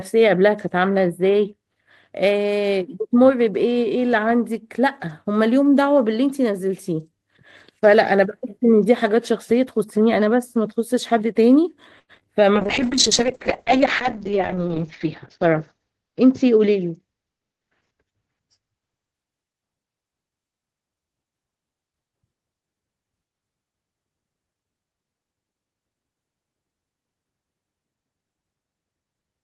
النفسية قبلها كانت عاملة ازاي آه بتمر بايه ايه اللي عندك لا هما ليهم دعوة باللي انت نزلتيه فلا انا بحس ان دي حاجات شخصيه تخصني انا بس ما تخصش حد تاني فما بحبش اشارك اي حد يعني فيها الصراحه انتي قولي لي